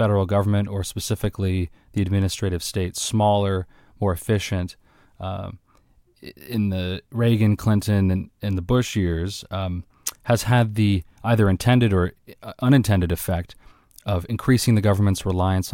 federal government or specifically the administrative state smaller more efficient. Um, in the Reagan, Clinton, and, and the Bush years, um, has had the either intended or uh, unintended effect of increasing the government's reliance